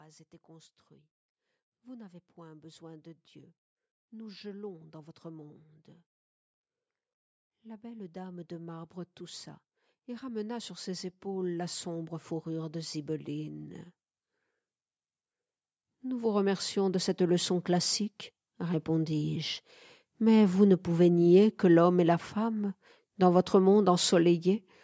pas été construits. Vous n'avez point besoin de Dieu. Nous gelons dans votre monde. La belle dame de marbre toussa, et ramena sur ses épaules la sombre fourrure de Zibeline. Nous vous remercions de cette leçon classique, répondis-je, mais vous ne pouvez nier que l'homme et la femme, dans votre monde ensoleillé,